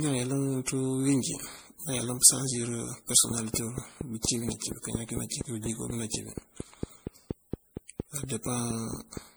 ñaan yëlan, ţí uwínjí ñaan yëlan pësansir perësonalite wul, bëcí bí nací bí, kañan kí nací kí, uleko bí nací bí sá depaŋ